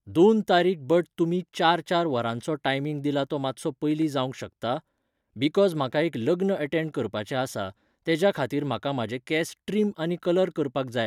दोन तारीक बट तुमी चार चार वरांचो टायमिंग दिला तो मात्सो पयली जावंक शकता? बिकॉज म्हाका एक लग्न अटॅण्ड करपाचें आसा, तेज्या खातीर म्हाका म्हाजे केस ट्रिम आनी कलर करपाक जाय